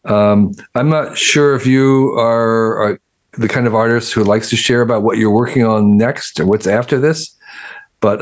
Um, I'm not sure if you are, are, the kind of artist who likes to share about what you're working on next or what's after this, but